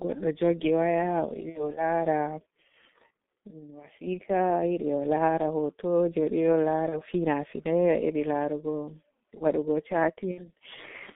godɗo joogi waya o yiidi laara umm wasika, o yiɗi o laara hotoje, o yiɗi o laara fina finay, o yiɗi larugo waadugo chatin.